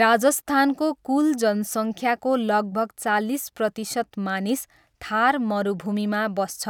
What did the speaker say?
राजस्थानको कुल जनसङख्याको लगभग चालिस प्रतिशत मानिस थार मरुभूमिमा बस्छन्।